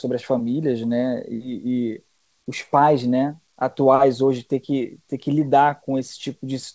sobre as famílias, né? E, e os pais, né, atuais hoje ter que ter que lidar com esse tipo de